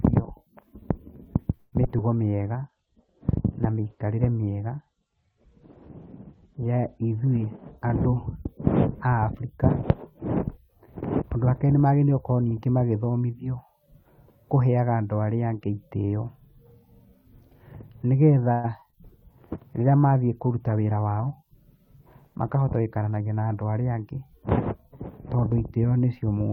mĩtugo mĩega, na mĩikarĩre mĩega, ya ithuĩ andũ a Afrika. Ũndũ wa keerĩ nĩmagĩrĩirwo gũkorwo ningĩ magĩthomithio kũheaga andũ arĩa angĩ itĩĩo. Nĩ getha rĩrĩa mathiĩ kũruta wĩra wao, makahota gũikaranagia na andũ arĩa angĩ, tondũ itĩĩo nĩcio